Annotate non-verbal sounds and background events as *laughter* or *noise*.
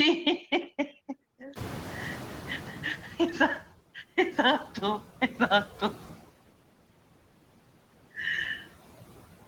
*laughs* Esa- Esatto, esatto,